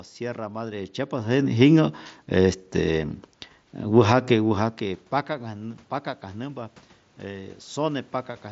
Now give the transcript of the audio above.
sierra madre de chiapas, jen jinhä este wäjake wäjake paka'kajn paka'kajnämpa, e sone paka'kajnämpa